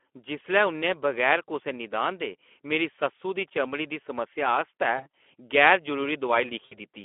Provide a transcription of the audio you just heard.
जिसलै उʼन्नै बगैर कुसै निदान दे मेरी सस्सु दी चमड़ी दी समस्या आस्तै गैर जरूरी दोआई लिखी दित्ती।